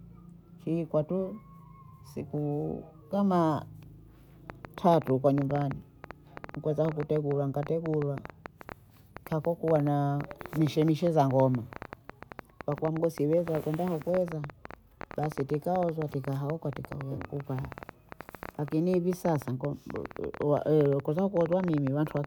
chiyikwa tu sikuuu kama tatu nkuwa nyumbani nko zangu kutegulwa nikategulwa kakukua naa mishe mishe za ngoma, kwa kuwa mgosi weza hakwenda ukweza basi tikaho twatikaho katika we nkukaa akini hivi sasa wa- wau- waw- ee- wakweza kuntoa mimi wantu